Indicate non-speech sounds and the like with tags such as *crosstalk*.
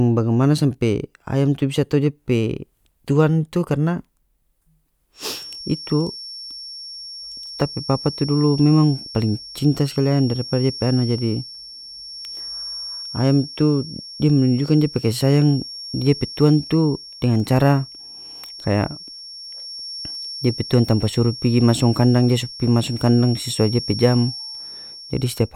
bagimana sampe ayam itu bisa tau dia pe tuan tu karna *noise* itu ta pe papa tu dulu memang paling cinta skali ayam da dapa depe ana jadi ayam tu dia menunjukan depe kasi sayang di dia pe tuang tu dengan cara kaya depe tuang tampa suru pigi masong kandang dia so pigi masong kandang sesuai die pe jam jadi setiap